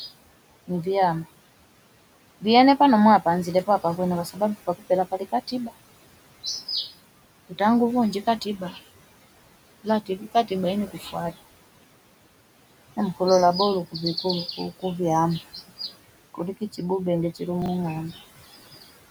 ni vyama. Vyama ni pano mwa panzi lepa wa kakwenye wa sababu kwa kupela pari katiba. Utangufu unji katiba. Lati, vikatiba inikufuadu. Nemu kulola boru kubikubi, kukubi yama. Kulikichi bube indechiru munga andha.